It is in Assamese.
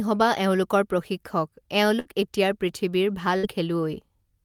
হবা এওঁলোকৰ প্ৰশিক্ষক এওঁলোক এতিয়াৰ পৃথিৱীৰ ভাল খেলুৱৈ